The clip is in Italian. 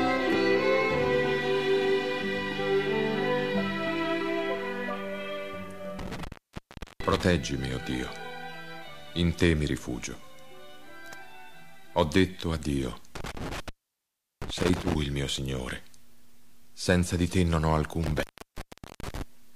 Proteggimi, o oh Dio, in te mi rifugio. Ho detto a Dio, il mio Signore, senza di te non ho alcun